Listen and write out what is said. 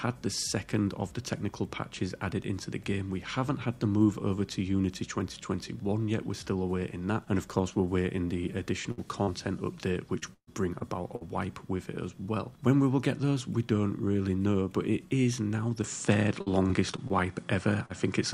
had the second of the technical technical patches added into the game. We haven't had the move over to Unity 2021 yet, we're still awaiting that. And of course, we're waiting the additional content update, which will bring about a wipe with it as well. When we will get those, we don't really know, but it is now the third longest wipe ever. I think it's at